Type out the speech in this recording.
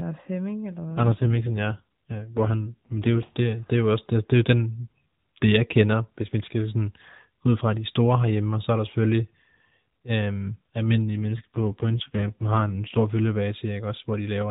Anders Hemming, eller hvad? Anders Hemmingsen, ja. Øh, hvor han, men det er jo, det, det er jo også, det, det er jo den, det jeg kender, hvis vi skal sådan gå ud fra de store herhjemme, og så er der selvfølgelig øhm, almindelige mennesker på, på Instagram, som har en stor følgebase, ikke? også hvor de laver